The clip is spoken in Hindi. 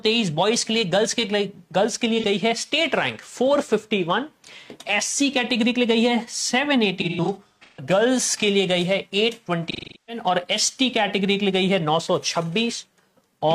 बॉयज के लिए गर्ल्स के लिए गर्ल्स के लिए गई है स्टेट रैंक 451 एससी कैटेगरी के लिए गई है 782 और गर्ल्स के लिए गई है 827 और टी कैटेगरी के लिए गई है छब्बीस